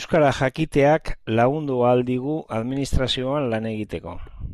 Euskara jakiteak lagundu ahal digu administrazioan lan egiten.